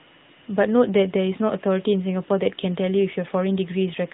but note that there is no authority in Singapore that can tell you if your foreign degree is